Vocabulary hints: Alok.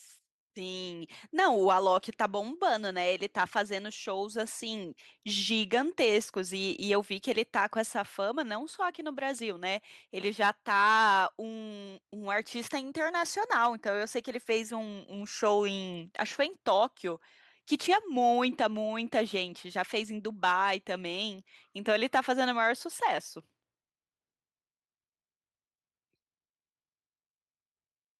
Sim. Não, o Alok tá bombando, né? Ele tá fazendo shows assim gigantescos e, e eu vi que ele tá com essa fama não só aqui no Brasil, né? Ele já tá um, um artista internacional. Então eu sei que ele fez um, um show em, acho que foi em Tóquio, que tinha muita, muita gente. Já fez em Dubai também. Então ele tá fazendo o maior sucesso.